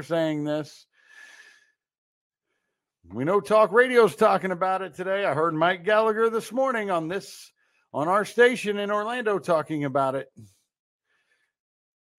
saying this. We know talk radio's talking about it today. I heard Mike Gallagher this morning on this on our station in Orlando talking about it.